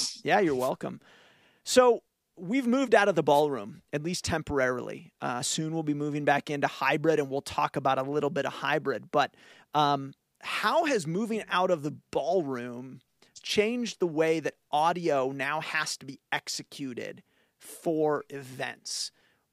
us. Yeah, you're welcome. So we've moved out of the ballroom, at least temporarily. Uh, soon we'll be moving back into hybrid, and we'll talk about a little bit of hybrid. But um, how has moving out of the ballroom changed the way that audio now has to be executed? for events.